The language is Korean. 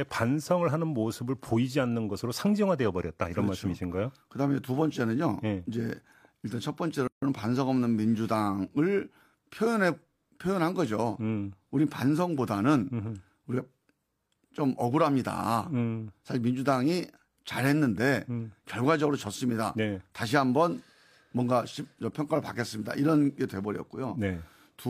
반성을 하는 모습을 보이지 않는 것으로 상징화되어 버렸다 이런 그렇죠. 말씀이신가요? 그다음에 두 번째는요. 네. 이제 일단 첫 번째로는 반성 없는 민주당을 표현해 표현한 거죠. 음. 우리 반성보다는 음 우리가 좀 억울합니다. 음. 사실 민주당이 잘했는데 음. 결과적으로 졌습니다. 네. 다시 한번 뭔가 평가를 받겠습니다. 이런 게 돼버렸고요. 네. 두